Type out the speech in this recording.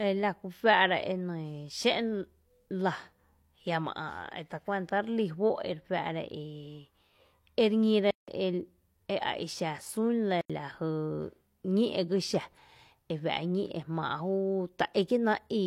Elakú fⱥⱥ’ rá enɇɇ xén’lⱥ jiama ä’ etacuanta relí fó’ ere fⱥⱥ’ rá ere ñíre e eaexa sún lɇ la jy ñí ega xa e fⱥ’ ñí e jmáá’ júú ta ekie náá’